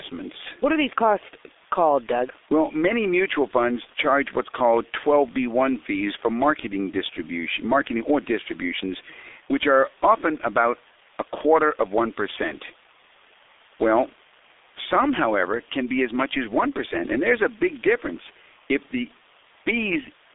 investments? What are these costs? called, Doug? Well, many mutual funds charge what's called 12B1 fees for marketing distribution, marketing or distributions, which are often about a quarter of 1%. Well, some, however, can be as much as 1%. And there's a big difference. If the fees